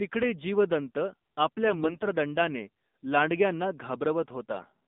तिकडे जीवदन्त आपल्या मंत्रदंडाने लांडग्यांना घाबरवत होता.